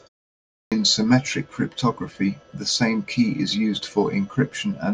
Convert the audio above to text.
In symmetric cryptography the same key is used for encryption and